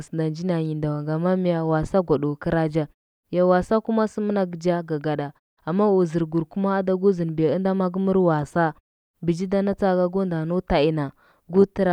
sɚnda nja narinyi nda wa ngama mya wasa gwaɗo kɚracha yo wasa kuma sɚ mɚnagɚ cho gagaɗa amma o zɚrkur kuma ado go zɚndɚbiya ɚnda magɚ mɚr wasa bijida na ko nda nau tainda ko tɚra